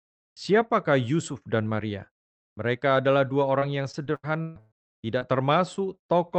Siapakah Yusuf dan Maria? Mereka adalah dua orang yang sederhana, tidak termasuk tokoh